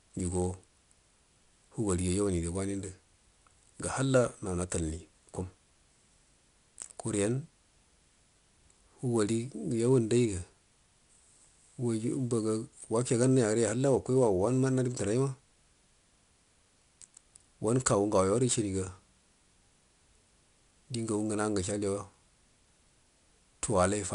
yugo hagori ugu yawuaire wanində ga halla nan natalai ku kiren hugo ri ngu yawundaiga waju mbaga wakegangi re halla wau wanu madunta raima wan ka gu ngaa yuru ishaiiga dingagu ngna ngu gushalyo